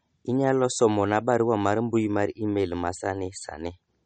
inyalo somo na barua mar mbui mar email masani sani